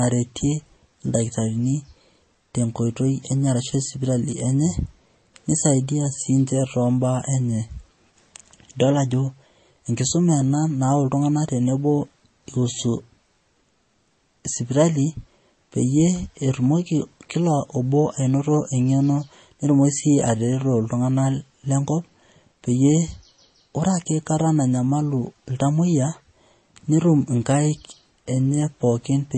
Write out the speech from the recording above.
naretie ildakitarini tenkoitoi enye arashu sipitali enye, nisaidia sinche tombaa enye. Idol ajo enkisuma ena nau iltung'anak tenebo i husu sipitali, peyie etumoki kila obo ainoto eng'eno netumoki si atareto iltung'anak lenkop, peyie ore ake kata nanyamalu iltamoyia, netum inkaik enye pookin